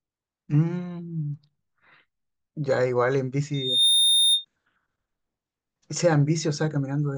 Mm, ya, igual en bici, Ese ambicio, o sea, caminando debe